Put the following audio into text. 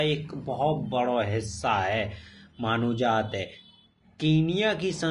एक बहुत बड़ा हिस्सा है मानो जात है। किनिया की